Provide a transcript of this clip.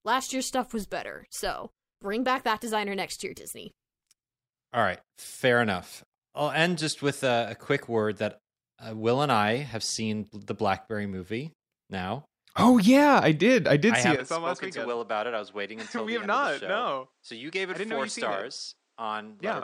Last year's stuff was better, so bring back that designer next year, Disney. All right, fair enough. I'll end just with a, a quick word that uh, Will and I have seen the Blackberry movie now. Oh yeah, I did. I did I see it. I saw last weekend. to Will about it. I was waiting until we have not. No. So you gave it four stars it. on Letterboxd, yeah,